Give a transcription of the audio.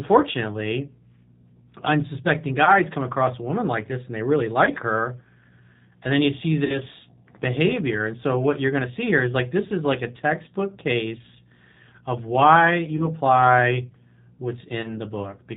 unfortunately unsuspecting guys come across a woman like this and they really like her and then you see this behavior and so what you're going to see here is like this is like a textbook case of why you apply what's in the book